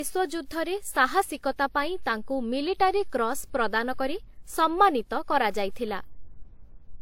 ବିଶ୍ୱଯୁଦ୍ଧରେ, ସାହସିକତା ପାଇଁ ତାଙ୍କୁ ମିଲିଟାରୀ କ୍ରସ୍ ପ୍ରଦାନ କରି ସମ୍ମାନିତ କରାଯାଇଥିଲା ।